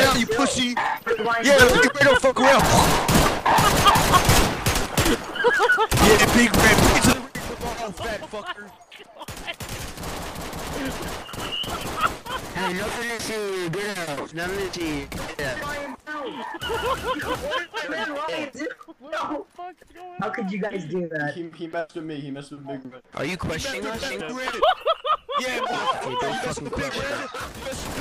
around, you pussy! Yeah, big red, don't fuck around! yeah, big red. Get to the ring. Come on, fat fucker. hey, nothing to see. Get out. Nothing to see. Get out. no. How could you guys do that? He, he messed with me. He messed with Big Red. Are you questioning us? Big Red. yeah, man. You messed with Big Red. You messed with